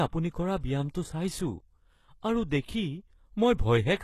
আপুনি কৰা ব্যায়ামটো চাইছোঁ আৰু দেখি মই ভয়হে